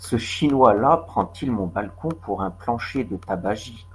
ce Chinois-là prend-il mon balcon pour un plancher de tabagie…